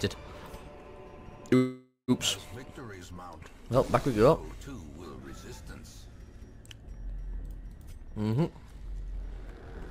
Oops. Well, back we go. Mm-hmm.